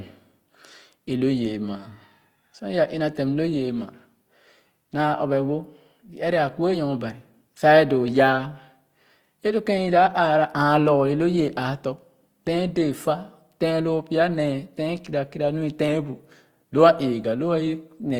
é loo beecma sor ya i na tém lo i bee mà naa ɔp bé-wo i ɛrɛ a kue nyor Bari sa yɛ doo yaa é lo kèn i da ããra ãã lorlɛɛ lo yii bee ãã tɔ̃ tèn dɛɛ fa tén loo pya nee tèn kera kera nu i tèn bu lu a égah lu i ne